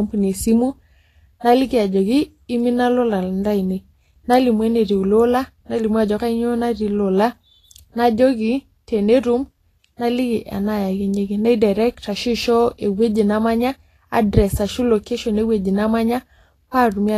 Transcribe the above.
ampuni esimu, naliki ajoki, imina lolan lainei. Nalimu enetiu ilo ola, nalimu ajo kanyioo natii ilo ola, najoki tenetum, naliki enayakinyeki. Nai direct ashu aisho ewueji namanya, address ashu location ewueji namanya, patumi